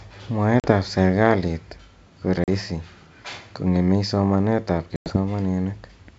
mwaet ap serikalit koraisi kongemei somanet ap kipsomaninik